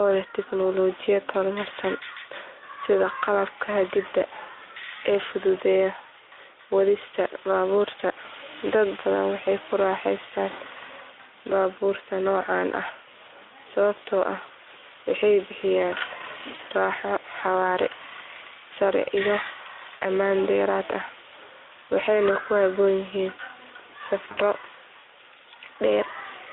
oo leh tiknoolajiyad horumarsan sida qalabka hagida ee fududeeya wadista baabuurka dad badan waxay ku raaxaystaan baabuurta noocaan ah sababtoo ah waxay bixiyaan raaxo xawaare sare iyo ammaan dheeraad ah waxayna ku habboon yihiin safarro dheer